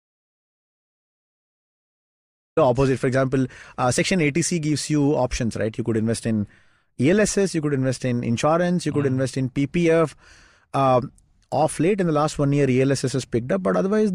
the opposite for example uh, section 80c gives you options right you could invest in elss you could invest in insurance you could mm. invest in ppf um, off late in the last one year elss has picked up but otherwise